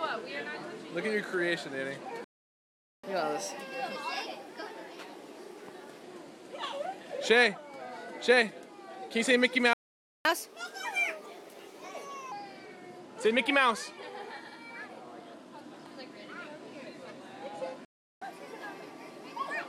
we are not Look at your creation, Danny. Look at all this. Shay! Shay! Can you say Mickey Mouse? Say Mickey Mouse.